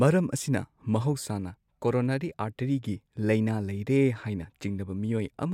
ꯃꯔꯝ ꯑꯁꯤꯅ ꯃꯍꯧꯁꯥꯅ, ꯀꯣꯔꯣꯅꯔꯤ ꯑꯥꯔꯇꯔꯤꯒꯤ ꯂꯥꯢꯅꯥ ꯂꯩꯔꯦ ꯍꯥꯏꯅ ꯆꯤꯡꯅꯕ ꯃꯤꯑꯣꯏ